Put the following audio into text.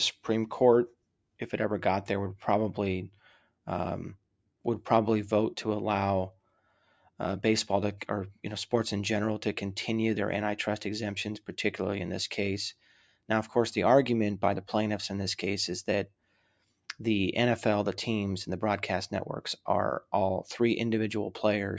Supreme Court, if it ever got there, would probably um, would probably vote to allow uh, baseball to, or you know sports in general to continue their antitrust exemptions, particularly in this case. Now, of course, the argument by the plaintiffs in this case is that the NFL, the teams, and the broadcast networks are all three individual players,